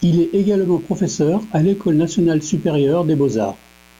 Il est également professeur à l'École nationale supérieure des beaux-arts.